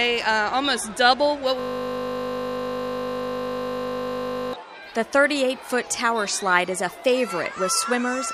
uh, almost double what The 38 foot tower slide is a favorite with swimmers